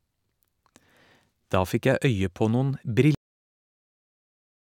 Da fikk jeg øye på noen